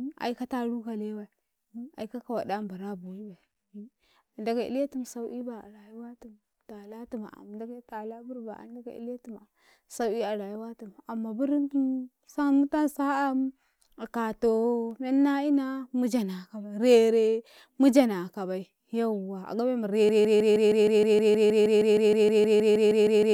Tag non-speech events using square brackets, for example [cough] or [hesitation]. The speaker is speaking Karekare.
[hesitation] ai ka taru ka lewai [hesitation] ai kaka woɗa ma bara a boyibai [hesitation] nndagei iletumu sau'i baa rayuwatumu talatumu ndagei tala burba am ndagei iletumu sau'i a rayuwatum amma burum im sam mutan sa'am akato menna'ina janakabai, rere mu jana kabai yawwa a gabai ma rere